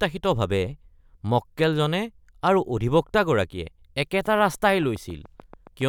অপ্ৰত্যাশিতভাৱে, মক্কেলজনে আৰু অধিবক্তাগৰাকীয়ে একেটা ৰাস্তাই লৈছিল